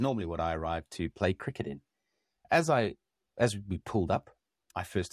normally what I arrive to play cricket in. As I as we pulled up, I first